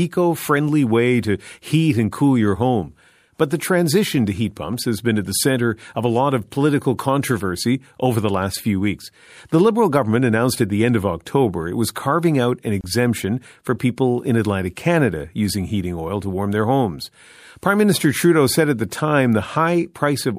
eco friendly way to heat and cool your home. But the transition to heat pumps has been at the center of a lot of political controversy over the last few weeks. The Liberal government announced at the end of October it was carving out an exemption for people in Atlantic Canada using heating oil to warm their homes. Prime Minister Trudeau said at the time the high price of